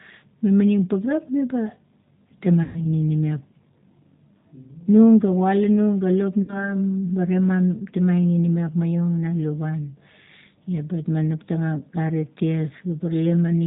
mimanim pageap meba temaieng ninimiap nung ga kualanung, ga lop num ba tema, temaieng ninimiap maiong na luvuan, ebet man naptang agarit ties, ga rale maning